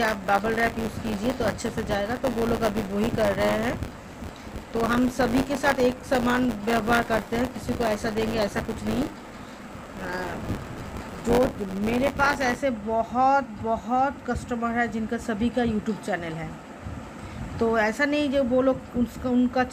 आप bubble wrap use कीजिए तो अच्छे से जाएगा तो वो लोग अभी वही कर रहे हैं तो हम सभी के साथ एक समान व्यवहार करते हैं किसी को ऐसा देंगे ऐसा कुछ नहीं जो मेरे पास ऐसे बहुत बहुत कस्टमर है जिनका सभी का यूट्यूब चैनल है तो ऐसा नहीं जो वो लोग उसका उनका